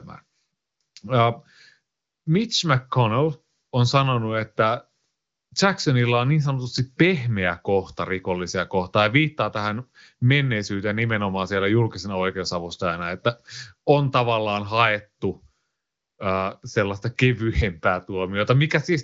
Uh, Mitch McConnell – on sanonut, että Jacksonilla on niin sanotusti pehmeä kohta rikollisia kohtaa, ja viittaa tähän menneisyyteen nimenomaan siellä julkisena oikeusavustajana, että on tavallaan haettu äh, sellaista kevyempää tuomiota, mikä siis